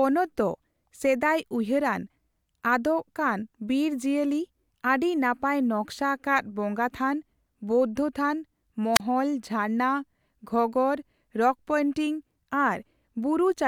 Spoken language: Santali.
ᱯᱚᱱᱚᱛ ᱫᱚ ᱥᱮᱫᱟᱭ ᱩᱭᱦᱟᱹᱨᱟᱱ, ᱟᱫᱚᱜᱠᱟᱱ ᱵᱤᱨ ᱡᱤᱭᱟᱹᱞᱤ, ᱟᱹᱰᱤ ᱱᱟᱯᱟᱭ ᱱᱚᱠᱥᱟ ᱟᱠᱟᱫ ᱵᱚᱸᱜᱟᱛᱷᱟᱱ, ᱵᱳᱫᱽᱫᱷᱚ ᱛᱷᱟᱱ, ᱢᱚᱦᱚᱞ, ᱡᱷᱟᱨᱱᱟ, ᱜᱷᱚᱸᱜᱚᱨ, ᱨᱚᱠ ᱯᱮᱭᱱᱴᱤᱝ ᱟᱨ ᱵᱩᱨᱩ